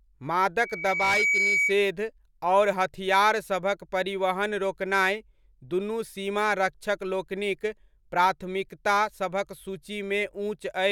मादक दबाइक निषेध आओर हथिआरसभक परिवहन रोकनाय, दुनु, सीमा रक्षक लोकनिक प्राथमिकता सभक सूचीमे ऊँच